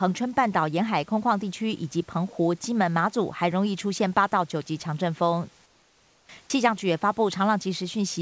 恒春半岛沿海空旷地区以及澎湖、金门、马祖还容易出现八到九级强阵风。气象局也发布长浪即时讯息，